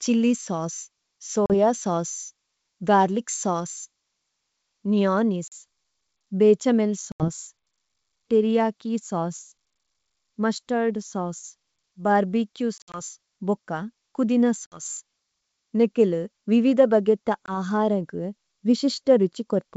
வா புதிந ஸாஸ் நெக்கிலு விவி஦ ப஗ிய்த ஆஹாரங்கு விஷிஷ்ட ருச்சி கொர்புளு।